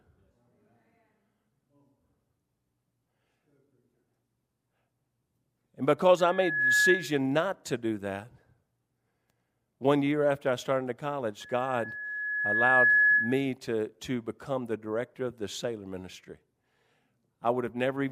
And because I made the decision not to do that, one year after I started college, God allowed me to, to become the director of the sailor ministry. I would have never